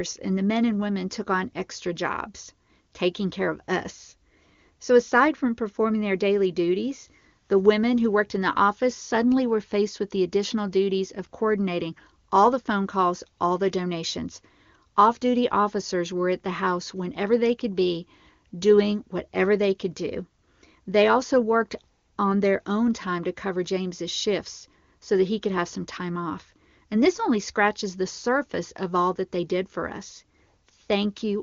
and the men and women took on extra jobs, taking care of us. So, aside from performing their daily duties, the women who worked in the office suddenly were faced with the additional duties of coordinating all the phone calls, all the donations. Off duty officers were at the house whenever they could be doing whatever they could do. They also worked on their own time to cover James's shifts so that he could have some time off. And this only scratches the surface of all that they did for us. Thank you